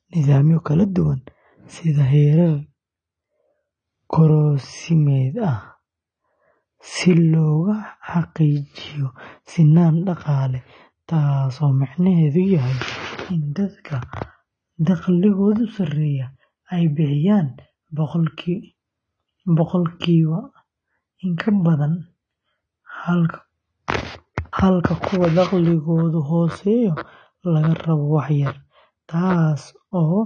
nidaamyo kala duwan sida heerar korodhsiimeed ah si loogu xaqiijiyo sinaan dhaqaale, taasoo micnaheedu yahay in dadka dakhligoodu sareeyo ay bixiyaan boqolkiiba badan, halka kuwa dakhligoodu hooseeyo laga rabo wax yar, taas oo